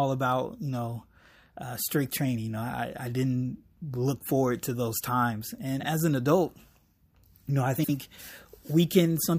about you know uh, strict training. You know, I I didn't look forward to those times. And as an adult, you know, I think we can